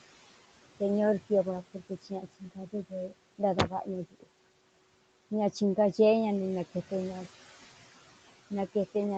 señor gioba porke ti ñachi ngādɨvɨ ntáda vaꞌa ña ñuꞌu ña chi ngaceé ña ne naqete ña